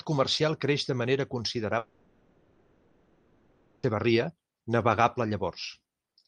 comercial creix de manera considerable seva ria, navegable llavors.